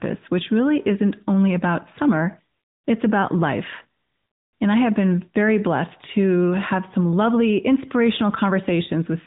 Purpose, which really isn't only about summer, it's about life. And I have been very blessed to have some lovely inspirational conversations with